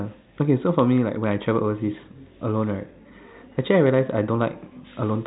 okay so for me right when I travel overseas alone right actually I realize I don't like alone